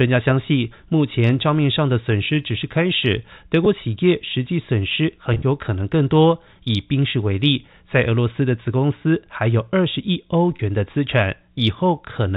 专家相信，目前账面上的损失只是开始，德国企业实际损失很有可能更多。以宾士为例，在俄罗斯的子公司还有二十亿欧元的资产，以后可